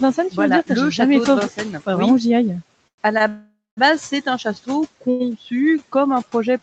Vincennes, tu veux dire Le jamais château de Vincennes. j'y aille. À la base, c'est un château conçu comme un projet